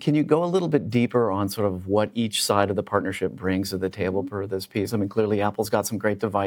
can you go a little bit deeper on sort of what each side of the partnership brings to the table mm-hmm. for this piece? I mean, clearly, Apple's got some great